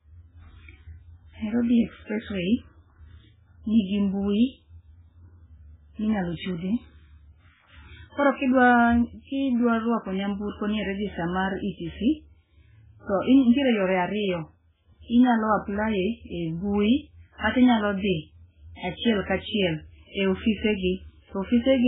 Nairobi expressway nigi mbui minyalo chude, koro kidwa ,kidwa rwako nyamburko e register mar ETC nitiere yore ariyo, inyalo apply e mbui kata inyalo dhi achiel kachiel e ofise gi, to ofise gi